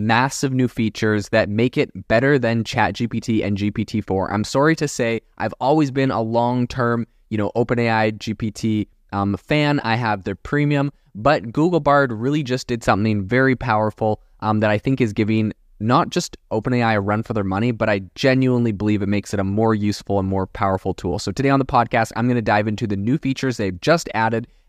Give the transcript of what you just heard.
massive new features that make it better than ChatGPT and GPT-4. I'm sorry to say, I've always been a long-term, you know, OpenAI GPT um, fan. I have their premium, but Google Bard really just did something very powerful um, that I think is giving not just OpenAI a run for their money, but I genuinely believe it makes it a more useful and more powerful tool. So today on the podcast, I'm going to dive into the new features they've just added